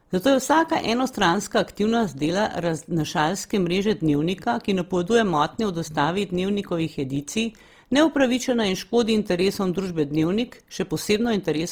Zato je vsaka enostranska aktivnost dela raznašalske mreže Dnevnika, ki napoveduje motnje v dostavi Dnevnikovih edicij, neupravičena in škodi interesom družbe Dnevnik, še posebno interesom